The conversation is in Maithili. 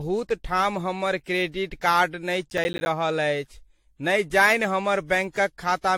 बहुत ठाम हमर क्रेडिट कार्ड नहि चलि रहल अछि। नहि जानि हमर बैंकक खातामे